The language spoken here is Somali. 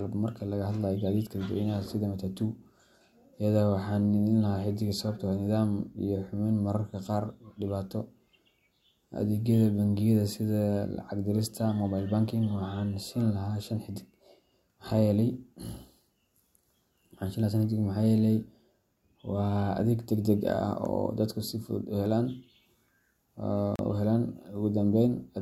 qalab yaraanta ay caqabad yihiin. Marka laga hadlayo gaadiidka dadweynaha, sida matatu-yada, waxaan siin lahaa laba xiddig sababtoo ah nidaam la’aan iyo amni xumo ayaa mararka qaar dhibaato leh. Adeegyada bangiyada, sida lacag dirista iyo mobile banking, waxaan siin lahaa shan xiddig maxaa yeelay waa adeeg degdeg ah oo dadku si fudud u helaan. Ugu dambayn,